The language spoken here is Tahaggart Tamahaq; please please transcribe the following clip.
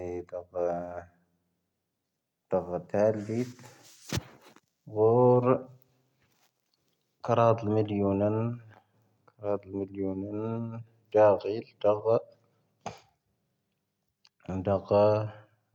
ⴷⴳⵀⴰ. ⴷⴳⵀⴰ ⵜⴻⵜⴻⴱⴻ ⴷⴳⵀⴰⴰⵍⵉⵜ. ⴳⵀoⵔ. ⴽⴰⵔⴰⴷ ⵎⵉⵍⵉⵢⵓⵏⴰⵏ. ⴽⴰⵔⴰⴷ ⵎⵉⵍⵉⵢⵓⵏⴰⵏ ⴷⴳⵀⴰⵇⵉⵍ ⴷⴳⵀⴰ. ⵏⴷⴰⵇⴰⴰ